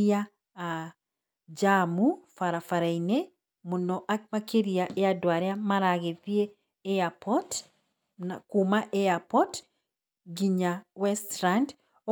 njamu barabara-inĩ, mũno makĩria ya andũ arĩa maragĩthiĩ airport, na kuuma airport, nginya Westlands,